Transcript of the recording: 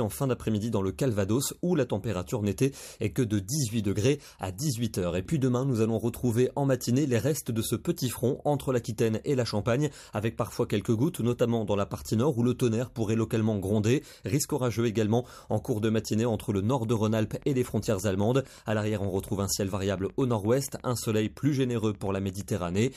en fin d'après-midi dans le Calvados où la température n'était que de 18 degrés à 18h. Et puis demain, nous allons retrouver en matinée les restes de ce petit front entre l'Aquitaine et la Champagne avec parfois quelques gouttes, notamment dans la partie nord où le tonnerre pourrait localement gronder. Risque orageux également en cours de matinée entre le nord de Rhône-Alpes et les frontières allemandes. À l'arrière, on retrouve un ciel variable au nord-ouest, un soleil plus généreux pour la Méditerranée.